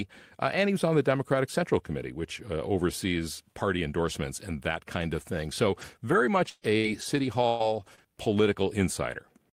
uh, and he was on the Democratic Central Committee, which uh, oversees party endorsements and that kind of thing. So, very much a City Hall political insider.